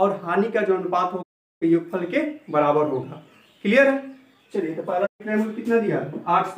और हानि का जो अनुपात होगा योगफल के बराबर होगा क्लियर है चलिए तो पहला विक्रय मूल्य कितना दिया आठ